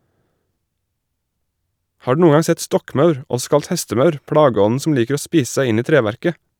Har du noen gang sett stokkmaur, også kalt hestemaur, plageånden som liker å spise seg inn i treverket?